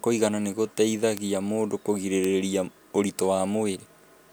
kũigana nĩ gũteithagia mũndũ kũgirĩrĩria ũritũ wa mwĩrĩ.